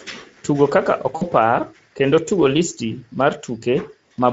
tugo kaka ok opar kendo tugo listi mar tuke ma